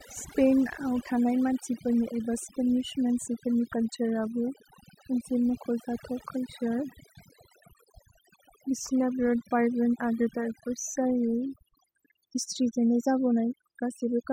Spain अल् तनय्मन् चिपेर्नि एब स्पेनिश्मन् चिपेर्नि क छेरे अवु अन् से मु कोज तोक्ल् शेरे। मिसिले अब्रोअद् ब्य्ब्रेन् अग्रेत एब सल्वे इस्त्रि जेम् एज बोनय् क चिपेरे